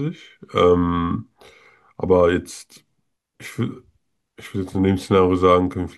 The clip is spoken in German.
sich. Ähm, aber jetzt, ich will, ich würde jetzt in dem Szenario sagen, können wir